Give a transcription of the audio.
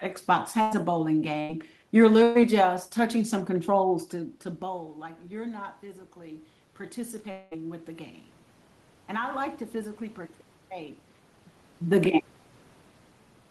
if Xbox has a bowling game, you're literally just touching some controls to to bowl. Like you're not physically participating with the game. And I like to physically participate the game.